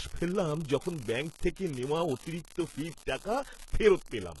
ফেললাম যখন ব্যাংক থেকে নেওয়া অতিরিক্ত ফির টাকা ফেরত পেলাম।